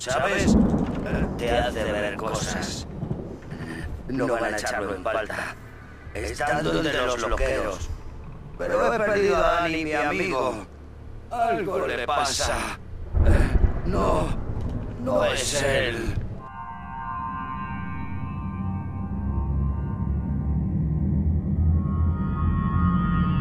¿sabes? Eh, te hace ver cosas. No van a echarlo en falta. Están donde los loqueros. Pero he perdido a Danny, mi amigo. Algo le pasa. No, no es él.